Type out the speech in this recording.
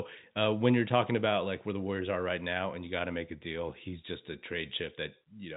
uh, when you're talking about like where the Warriors are right now, and you got to make a deal, he's just a trade chip that you